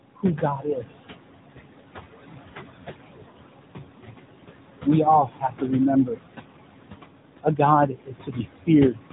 who God is. We all have to remember a God is to be feared